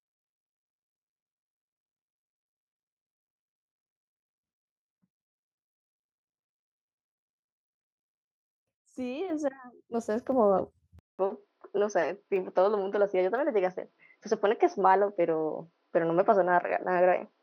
Sí, o sea, no sé, es como algo, no sé, tipo, todo el mundo lo hacía, yo también lo llegué a hacer. Se supone que es malo, pero, pero no me pasó nada, gra- nada grave.